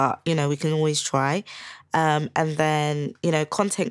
but you know we can always try. Um, and then you know content